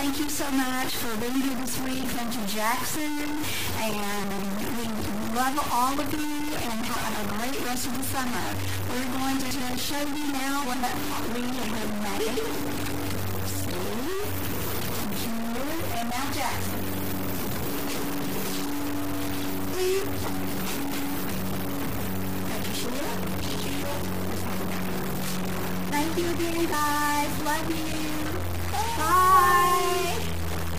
thank you so much for being here this week. Thank you, Jackson. And we love all of you and have a great rest of the summer. We're going to show you now what we have made. See? Here. And now Jackson. Got your shield? She Thank you again, guys. Love you.